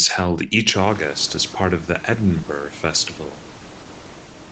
is held each August as part of the Edinburgh Festival.